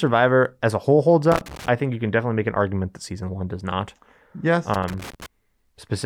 Survivor as a whole holds up. I think you can definitely make an argument that season one does not. Yes. Um,